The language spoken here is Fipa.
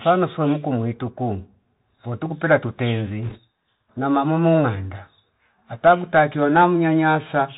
mfano sonuku muitu kuu go tukupela tutenzi na mamo uunganda ata kutakilo na mnyanyasa